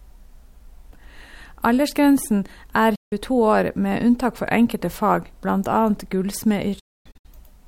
Aldersgrensen er 22 år, med unntak for enkelte fag, blant annet gullsmedyrket.